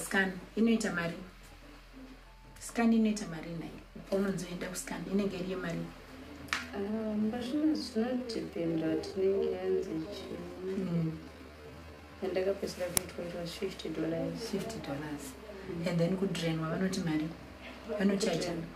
scan inoita mari scan inoita mari nai paunonzoenda kuscan inenge iri yemarini ah, mbashina zvinodependa kuti inenge yanzi chii hmm. andakapesera kutoira 50 dollars 50 dollars hmm. and then kudrainwa vanoti mari vanochaja